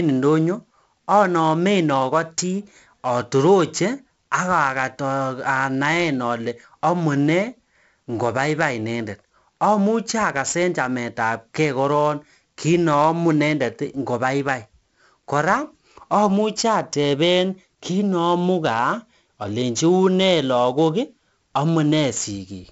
Anamee atorochee akakat anae alee baibai inendet ak gaa lagok ak sikik